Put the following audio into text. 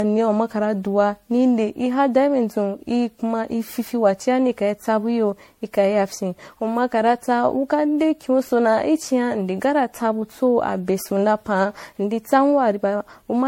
nane’a uma kara dua ni n de ihadai ben zun i kuma ififi wachia nikai tsabui yo ikas yapyin, uma kara tsaa uka n de kin uso dan nrigaa na tsabutso abeson n na pan’a n ditsam waa ri ba, umara